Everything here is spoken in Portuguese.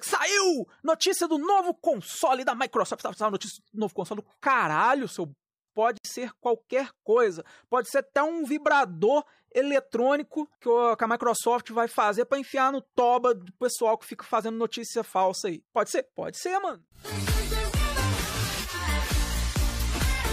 Saiu! Notícia do novo console da Microsoft. Tava tá, tá, notícia do novo console. Caralho, seu. Pode ser qualquer coisa. Pode ser até um vibrador eletrônico que a Microsoft vai fazer para enfiar no toba do pessoal que fica fazendo notícia falsa aí. Pode ser? Pode ser, mano.